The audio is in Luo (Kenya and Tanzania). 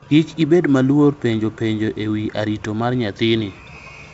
Gik ibed ma oluor penjo penjo e wi arito mar nyathini